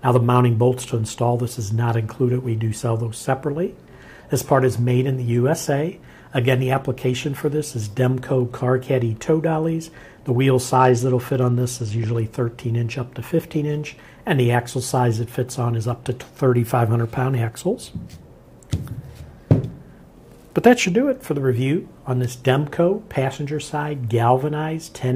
Now the mounting bolts to install this is not included. We do sell those separately. This part is made in the USA. Again, the application for this is Demco Kar Kaddy Tow Dollies. The wheel size that'll fit on this is usually 13 inch up to 15 inch, and the axle size it fits on is up to 3,500 pound axles. But that should do it for the review on this Demco passenger side galvanized 10